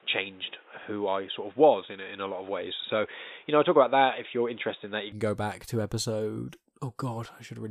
changed who I sort of was in in a lot of ways. So, you know, I talk about that. If you're interested in that, you can go back to episode oh god, I should have really